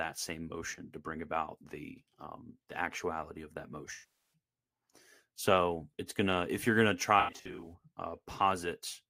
that same motion to bring about the um, the actuality of that motion. So it's gonna if you're gonna try to uh, posit